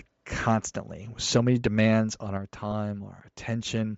constantly with so many demands on our time, our attention